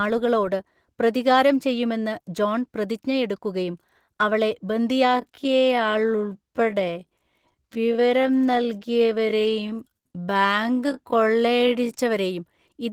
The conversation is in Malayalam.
ആളുകളോട് പ്രതികാരം ചെയ്യുമെന്ന് ജോൺ പ്രതിജ്ഞയെടുക്കുകയും അവളെ ബന്ദിയാക്കിയയാളുൾപ്പെടെ വിവരം നൽകിയവരെയും ബാങ്ക് കൊള്ളയടിച്ചവരെയും